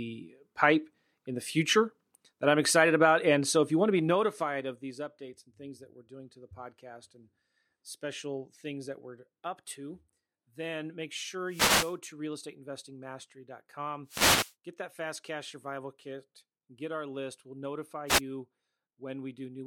the pipe in the future that I'm excited about. And so if you want to be notified of these updates and things that we're doing to the podcast and special things that we're up to, then make sure you go to realestateinvestingmastery.com, get that fast cash survival kit, get our list. We'll notify you when we do new